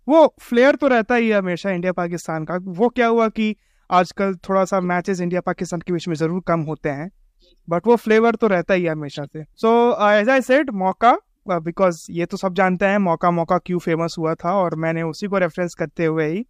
वो फ्लेयर तो रहता ही है हमेशा इंडिया पाकिस्तान का वो क्या हुआ कि आजकल थोड़ा सा मैचेस इंडिया पाकिस्तान के बीच में ज़रूर कम होते हैं बट वो फ्लेवर तो रहता ही है हमेशा से सो एज आई सेट मौका बिकॉज uh, ये तो सब जानते हैं मौका मौका क्यों फेमस हुआ था और मैंने उसी को रेफरेंस करते हुए ही uh,